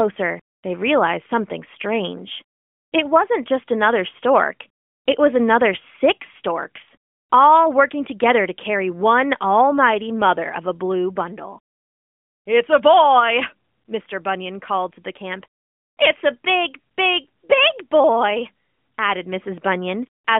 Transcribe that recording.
closer, they realized something strange. It wasn't just another stork, it was another six storks, all working together to carry one almighty mother of a blue bundle. It's a boy, Mr. Bunyan called to the camp. It's a big, big, big boy, added Mrs. Bunyan as